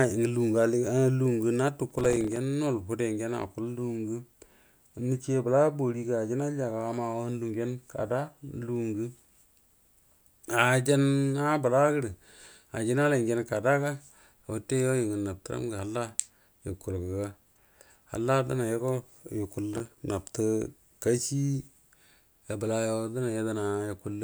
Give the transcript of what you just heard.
aji nga bugwə alin, lugugnatu kulay gyen nnhaəl fudegyen akuəl, lugugwə nəcəe bala bouri ga ajinal gəa amal au handuə gyan kada ga aji na bolagərə ajinalay ngyən kada ga wutə you yu ngwə nabtaram an ngwə yə kuəl gə ga, halla dənnaya go yəkuəl nəte kashi, ga bəla yua go denay yedəna yokues rə